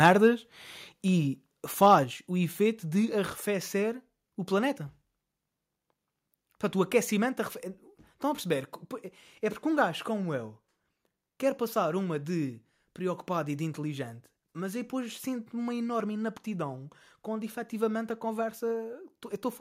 merdas, e faz o efeito de arrefecer o planeta. Portanto, o aquecimento. Arrefe... Estão a perceber? É porque um gajo como eu quer passar uma de preocupado e de inteligente mas aí depois sinto-me uma enorme inaptidão quando efetivamente a conversa. Eu estou